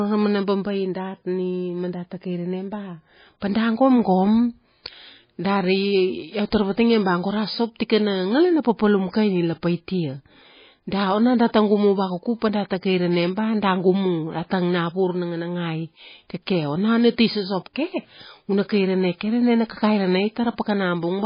ra mana babai dat, ni ma data kairene ba, pada gomgom. Dari ba iau tar vatang ia ba go ra sop tikana ngala na papalum kaina ila paitia. Da, ona data gumu vakuku, pa data kairene ba, da gumu. Data ang na vur nanganangai keke. Ona una ti sosop ke, una kairene ke ra enena kakairanai tara pakana bung